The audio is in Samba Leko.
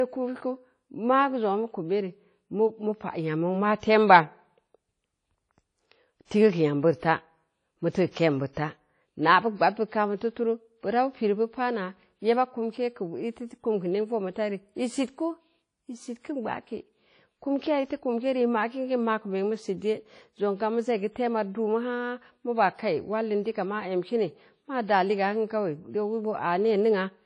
geu kum keu, maa geu zongua mu kum yere, mu pa’ nyam nwong maa temba, tee riam bobta mutti ke’m bid ta, na’bu gbaad bu kam bu teu turu, buru bu pireu bid pa’na, yeba kumke geu i teu kum keu neng vo’om bid ta yere, i sit ku, i sit kun gbaake, kamkeya i teu kum yere mako meegu mu sitje, zong kam mu za’i geu tema reu duu nuu haaa, mu ba kai wal in dika maa ambine? Maa da liga n kawe, boo geu ba aa nee ningna.